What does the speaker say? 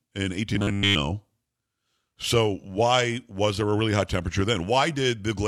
in 1898? No. So why was there a really hot temperature then? Why did the